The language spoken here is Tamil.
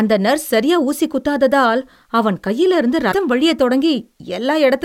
அந்த நர்ஸ் சரியா ஊசி குத்தாததால் அவன் கையிலயிருந்து இரத்தம் வழியத் தொடங்கி எல்லா